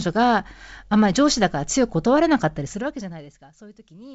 女があんまり上司だから強く断れなかったりするわけじゃないですかそういう時に